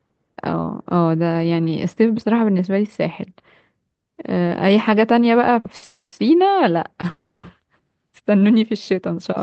اه اه ده يعني الصيف بصراحة بالنسبة لي الساحل آه، اي حاجة تانية بقى في سينا لأ استنوني في الشتاء ان شاء